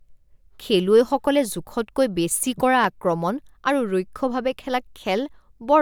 খেলুৱৈসকলে জোখতকৈ বেছি কৰা আক্ৰমণ আৰু ৰুক্ষভাৱে খেলা খেল